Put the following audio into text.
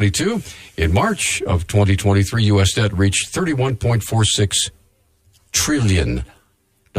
In March of 2023, U.S. debt reached $31.46 trillion.